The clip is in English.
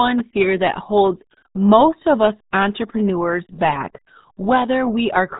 one fear that holds most of us entrepreneurs back, whether we are